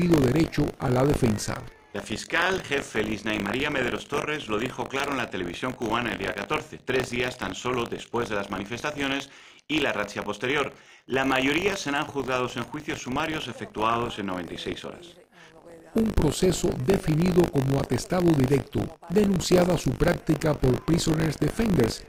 debido derecho a la defensa. La fiscal jefe y María Mederos Torres lo dijo claro en la televisión cubana el día 14, tres días tan solo después de las manifestaciones y la racha posterior. La mayoría serán juzgados en juicios sumarios efectuados en 96 horas. Un proceso definido como atestado directo, denunciada su práctica por Prisoners Defenders,